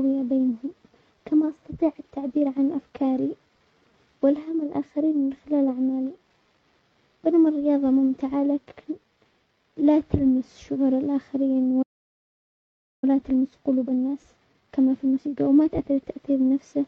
قوية بينهم، كما استطيع التعبير عن افكاري، والهام الاخرين من خلال اعمالي، بينما ممتعة لكن لا تلمس شعور الاخرين ولا تلمس قلوب الناس كما في الموسيقى وما تأثر التأثير نفسه